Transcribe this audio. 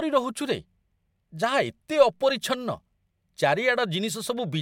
ରହୁଛୁ ରେ, ଯାହା ଏତେ ଅପରିଚ୍ଛନ୍ନ, ଚାରିଆଡ଼ ଜିନିଷ ସବୁ